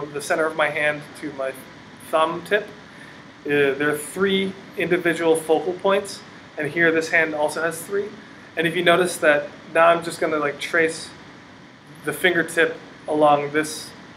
the center of my hand to my thumb tip, uh, there are three individual focal points. And here this hand also has three. And if you notice that now I'm just going to like trace the fingertip along this